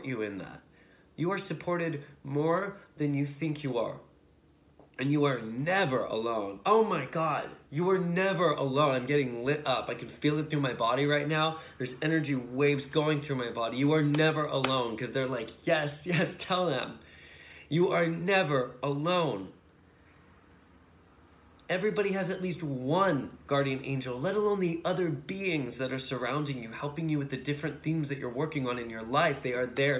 you in that you are supported more than you think you are and you are never alone oh my god you are never alone i'm getting lit up i can feel it through my body right now there's energy waves going through my body you are never alone because they're like yes yes tell them you are never alone Everybody has at least one guardian angel, let alone the other beings that are surrounding you, helping you with the different themes that you're working on in your life. They are there